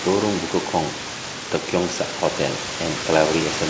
Lorong Bekukong The Keong Saik Hotel and Calvary Assembly